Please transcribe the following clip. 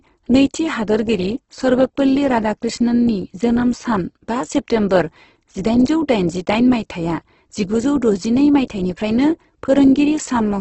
नैथि हादोरगिरि सर्बपल्ली राधाकृष्णननि जोनोम सान बा सेप्तेम्बर जिदाइनजौ दाइनजिदाइन मायथाया जिगुजौ द'जिनै मायथायनिफ्रायनो फोरोंगीरि सान